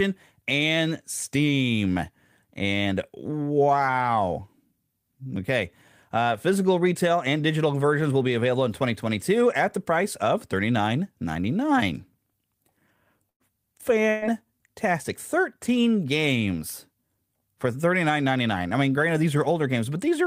and Steam. And wow. Okay. Uh, physical retail and digital versions will be available in 2022 at the price of $39.99. Fantastic. 13 games for $39.99. I mean, granted, these are older games, but these are